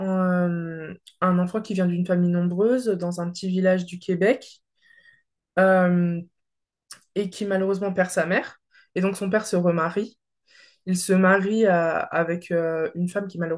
euh, un enfant qui vient d'une famille nombreuse, dans un petit village du Québec, euh, et qui malheureusement perd sa mère. Et donc, son père se remarie. Il se marie à- avec euh, une femme qui malheureusement